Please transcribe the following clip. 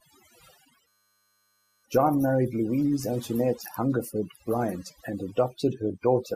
John married Louise Antoinette Hungerford Bryant and adopted her daughter